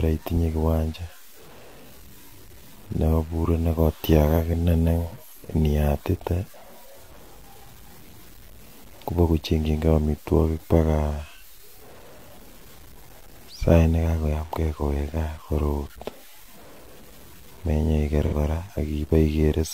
itinye kiwanja sikobit kotiakak , kit neo iniyatite kobokochenchike amituakik baka sait nekakoweg kaa korot menyeker kora akoker